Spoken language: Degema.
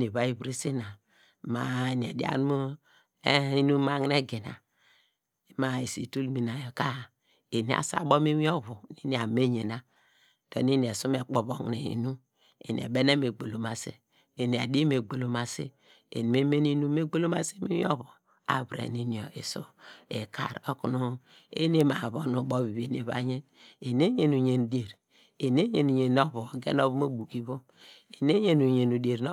eva yi virese na man eni edian mu inum magnem gina maa isi itul mena ka eni asu abo mu inwin ovu nu eni abo kunu me yena kunu eni esu me kpovo kine enu, eni ebene me gbolomase, eni edi nu gbolomase, eni me mene inum mu inwin ovu, avire nem yor isu kar okunu eni ema von ubo vi eni eva yen eni, eyen uyen dier, eyen uyen nu ovu mo gen ovu mo buke ivom, eni eyen uyen dier nu